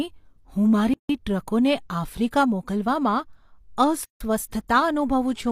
હું મારી ટ્રકોને આફ્રિકા મોકલવામાં અસ્વસ્થતા અનુભવું